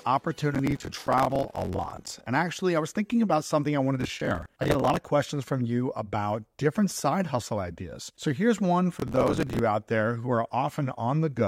opportunity to travel a lot. And actually, I was thinking about something I wanted to share. I get a lot of questions from you about different side hustle ideas. So here's one for those of you out there who are often on the